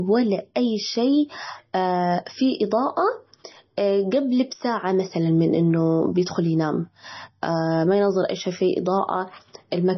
ولا أي شيء في إضاءة جبل بساعة مثلاً من أنه بيدخل ينام، ما يناظر أي شيء في إضاءة،